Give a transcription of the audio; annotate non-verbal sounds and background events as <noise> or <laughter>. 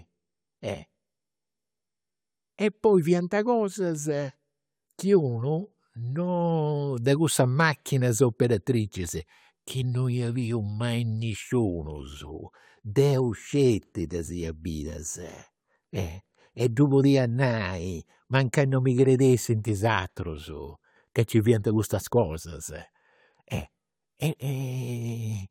E poi fiant cosa chi unu non, de cussas machinas operatricis chi non ia biu mai nisciunus. Deu sceti ddas ia bidas. E ddu podia nai, mancai non mi credessint is, <unintelligible> ca nci fiant custas cosas.